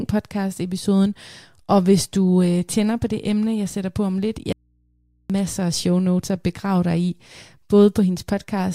podcast-episoden. Og hvis du øh, tænder på det emne, jeg sætter på om lidt, masser af show notes at begrave dig i. Både på hendes podcast